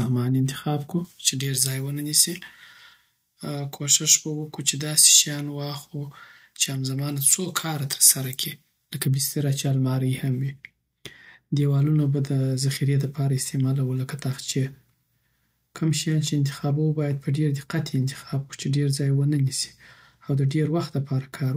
سامان انتخاب کو چې ځای ډير ونه نیسي. کوښښ به کوو چې داسی شیان واخلو چی همزمان څوکاره ترسره کړی لکه بستر چې المارۍ هم وي. ديوالونه به د ذخيره لپاره استعمالوو لکه تاخچی کوم شیان چی انتخاب وو باید په ډیر دقت یی انتخاب کړو چی دیر ځای ونه نیسی او د ډیر وخت دپاره کار